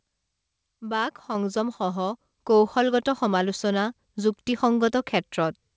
বাক সংযম সহ কৌশলগত সমালোচনা যুক্তিসংগত ক্ষেত্রত